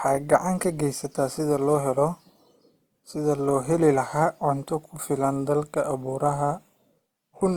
Waxay gacan ka geysataa sidii loo heli lahaa cunto ku filan dalalka abaaruhu u